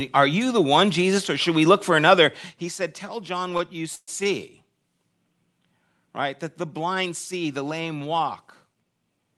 Are you the one, Jesus, or should we look for another? He said, Tell John what you see. Right? That the blind see, the lame walk,